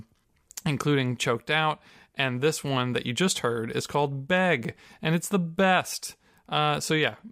including Choked Out. And this one that you just heard is called Beg, and it's the best. Uh, so, yeah,